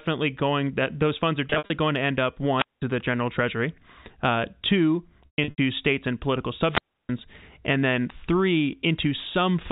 definitely going that those funds are definitely going to end up one into the general treasury, uh, two into states and political subdivisions, and then three into some